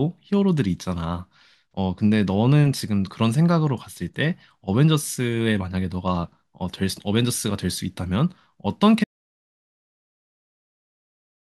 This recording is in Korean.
히어로들이 있잖아. 어, 근데 너는 지금 그런 생각으로 갔을 때 어벤져스에 만약에 너가 어, 벤져스가 될 수 있다면 어떤